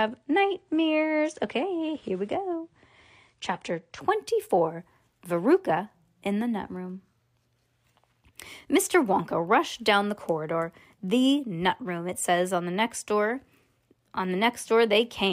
nightmares. Okay, here we go chapter 24, Veruca in the Nut Room. Mr. Wonka rushed down the corridor, the nut room, it says on the next door. On the next door, they came.